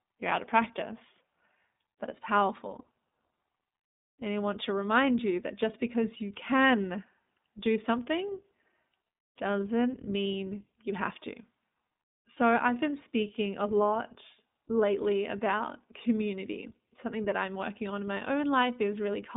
You're out of practice, but it's powerful. And I want to remind you that just because you can do something doesn't mean you have to. So, I've been speaking a lot lately about community. Something that I'm working on in my own life is really